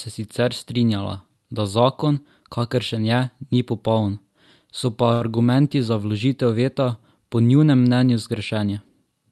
se sicer strinjala, da zakon, kakršen je, ni popoln, so pa argumenti za vložitev veta po njunem mnenju zgrešeni.